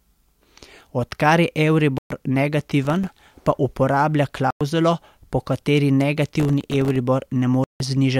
Odkar je euribor negativen, pa uporablja klavzulo, po kateri negativni euribor ne more znižati